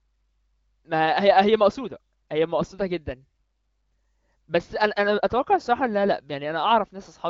ما هي هي مقصودة هي مقصودة جدا بس أنا أنا أتوقع الصراحة لا لأ يعني أنا أعرف ناس أصحابي